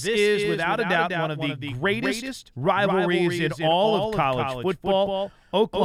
This is without a doubt one of the greatest rivalries in all of college football.